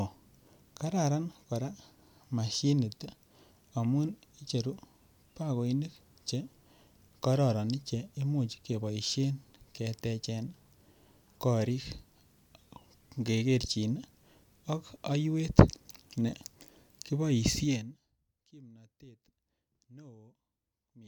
oo. Kararan kora moshinit ii amun icheru bakoinik che kororon che imuch keboishen ketechen korik nge kerchin ii ak oiwet ne kiboishen kimnotet ne oo